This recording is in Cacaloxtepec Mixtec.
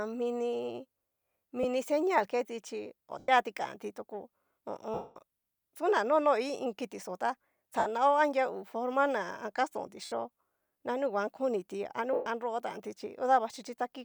an. mini mini señal keti chí otuati kanti tuko, ho o toda nono i iin kitixó tá xanao anria hu forma ná kastonti chio na nunguan koniti anunguan nrotanti chí udaba xhichi ta